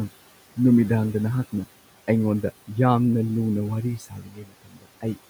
ꯅꯨꯃꯤꯗꯥꯡꯗ ꯅꯍꯥꯛꯅ ꯑꯩꯉꯣꯟꯗ ꯌꯥꯝꯅ ꯂꯨꯅ ꯋꯥꯔꯤ ꯁꯥꯔꯤꯉꯩ ꯃꯇꯝꯗ ꯑꯩ